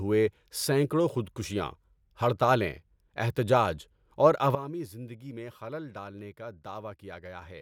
ہوئے سینکڑوں خودکشیاں، ہڑتالیں، احتجاج اور عوامی زندگی میں خلل ڈالنے کا دعویٰ کیا گیا ہے۔